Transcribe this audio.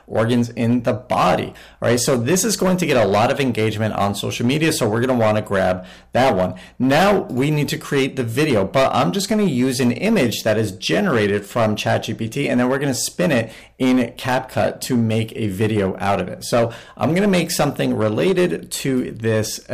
organs in the body. All right, so this is going to get a lot of engagement on social media. So we're gonna to wanna to grab that one. Now we need to create the video, but I'm just gonna use an image that is generated from ChatGPT and then we're gonna spin it in CapCut to make a video out of it. So I'm gonna make something related to this,